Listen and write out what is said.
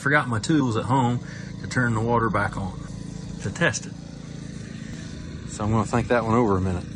forgot my tools at home to turn the water back on to test it. So I'm gonna think that one over a minute.